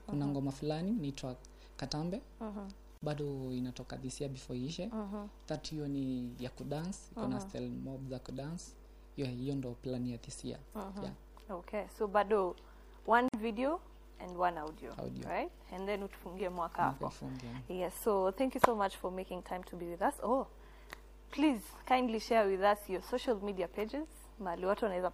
kuna mm -hmm. ngoma fulani inaitwa Katambe. Mm -hmm. Bado inatoka this year before ishe. Mm -hmm. That hiyo ni ya kudance, iko na mm-hmm. style mob za kudance. Hiyo hiyo ndo plan ya this year. Yeah. Okay. So bado one video and one audio, audio. right and then utufungie mwaka wako yes so thank you so much for making time to be with us oh please kindly share with us your social media pages mahali watu wanaweza